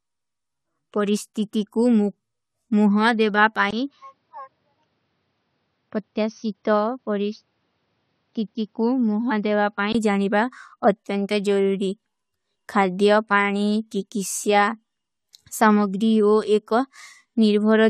ପରିସ୍ଥିତି କୂ ମୁହା ଦେଵା ପାଈ ଜାନିବା ଅତ୍ତଂକ ଜରୂରୀ। ଖାଲ୍ଦିଯୋ ପାନୀ କିକିସ୍ଯା ସମଗ୍ରିଯୋ ଏକା